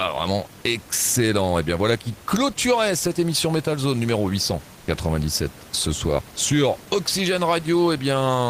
vraiment excellent. Et eh bien voilà qui clôturait cette émission Metal Zone numéro 897 ce soir sur Oxygène Radio. Et eh bien,